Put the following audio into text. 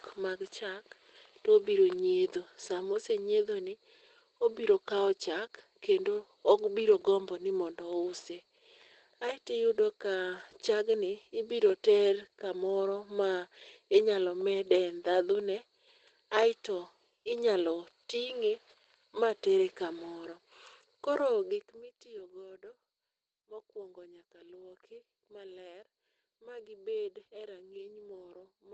mag chak, to obiro nyiedho. Sama osenyiedhoni obiro kawo chak kendo obiro gombo ni mondo usi. Aeto iyudo ka chagni ibiro ter kamoro ma inyalo med e ndhadhune. Aeto inyalo ting'e matere ka moro. Koro gik mitiyogodo mokwongo nyaka lwoki maler magi bed e rang'iny moro